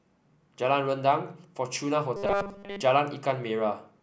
Jalan Rendang Fortuna Hotel and Jalan Ikan Merah